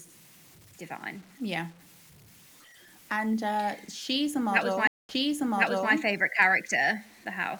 divine. Yeah. And uh, she's a model. That was my favorite character, the house.